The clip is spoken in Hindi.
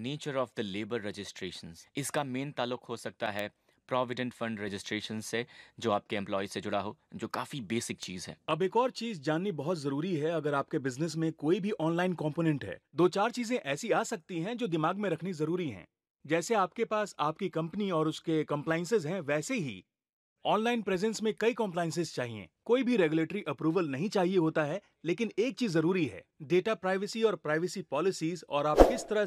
nature of the labour registration इसका मेन ताल्लुक हो सकता है प्रोविडेंट फंड रजिस्ट्रेशन से जो आपके एम्प्लॉय से जुड़ा हो जो काफी बेसिक चीज है अब एक और चीज जाननी बहुत जरूरी है अगर आपके बिजनेस में कोई भी ऑनलाइन कंपोनेंट है दो चार चीजें ऐसी आ सकती हैं जो दिमाग में रखनी जरूरी हैं जैसे आपके पास आपकी कंपनी और उसके कंप्लाइंसेज हैं वैसे ही ऑनलाइन प्रेजेंस में कई कॉम्प्लाइंसेस चाहिए कोई भी रेगुलेटरी अप्रूवल नहीं चाहिए होता है लेकिन एक चीज जरूरी है डेटा प्राइवेसी और प्राइवेसी पॉलिसीज और आप किस तरह